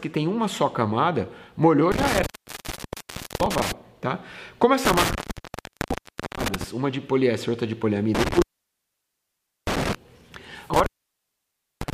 que tem uma só camada, molhou, Tá? Como essa uma de poliéster e outra de poliamida, a